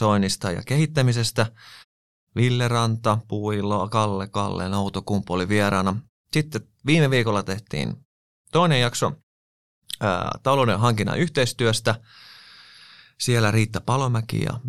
ja kehittämisestä. Ville Ranta, Puilo, Kalle, Kalle, Noutokumpu oli vieraana. Sitten viime viikolla tehtiin toinen jakso ää, talouden hankinnan yhteistyöstä. Siellä Riitta Palomäki ja